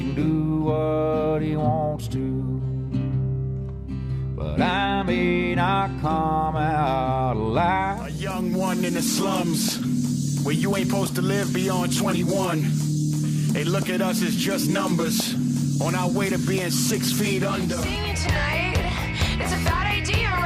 can do what he wants to. But I may not come out alive. A young one in the slums, where you ain't supposed to live beyond 21. They look at us as just numbers on our way to being six feet under. Seeing you tonight, it's a bad idea,